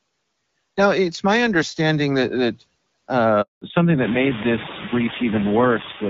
Now, it's my understanding that, that uh, something that made this breach even worse